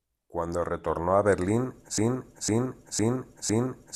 Cuando retornó a Berlín, se